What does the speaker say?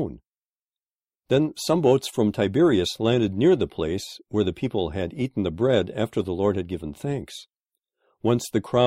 Then some boats from Tiberias landed near the place where the people had eaten the bread after the Lord had given thanks. Once the crowd